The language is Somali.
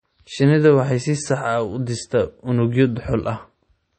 Shinnidu waxay si sax ah u dhistaa unugyo dhuxul ah.